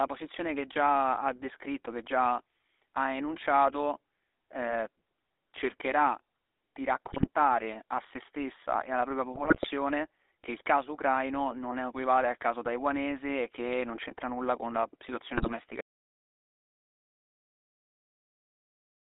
posizione che già ha descritto, che già ha enunciato, eh, cercherà di raccontare a se stessa e alla propria popolazione che il caso ucraino non equivale al caso taiwanese e che non c'entra nulla con la situazione domestica